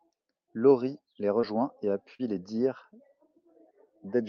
Lori les rejoint et appuie les dires